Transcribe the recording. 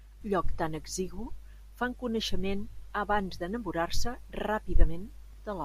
lloc tan exigu, fan coneixement abans d'enamorar-se, ràpidament, de